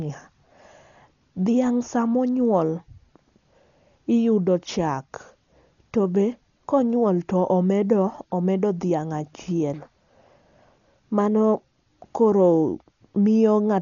niya, dhiang' sama onyuol, iyudo chak, to be ka onyuol to omedo, omedo dhiang' achiel. Mano koro, miyo ng'ato